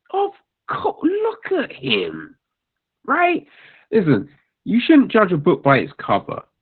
Of look at him, right? Listen, you shouldn't judge a book by its cover,